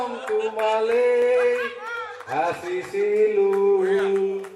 তোমালে